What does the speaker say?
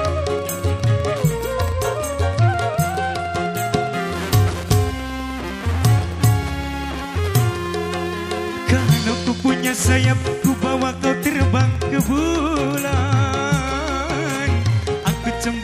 Kalau ku punya sayap Ku bawa kau terbang ke bulan Aku